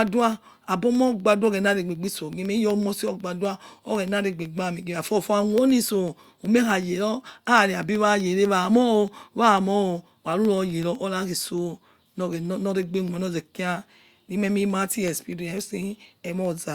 badua aba omo gbadua oghena okrese ghi me ikhor omosi bi bachi oghena ramk aimia loso ghime oliso umie khu ware ne aibawa yare wa oi wa moi wo-equre yaro ora khiso loregbe khue loze kira limeane miti explain emo